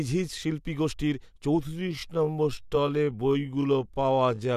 ‘ঋঝিজ শিল্পী গোষ্ঠী’র চৌত্রিশ নম্বর স্টলে বইগুলো পাওয়া